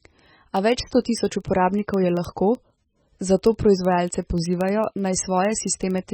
A več sto tisoč uporabnikov je lahko, zato proizvajalce pozivajo, naj svoje sisteme